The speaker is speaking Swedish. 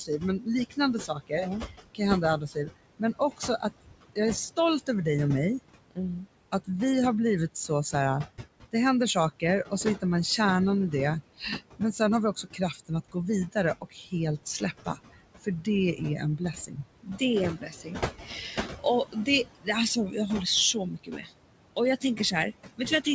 liv. Men liknande saker ja. kan hända i andras liv. Men också att jag är stolt över dig och mig. Mm. Att vi har blivit så så här, det händer saker och så hittar man kärnan i det. Men sen har vi också kraften att gå vidare och helt släppa. För det är en blessing. Det är en blessing. Och det, alltså, jag håller så mycket med. Och jag tänker så här, Vet du vad jag tänkte på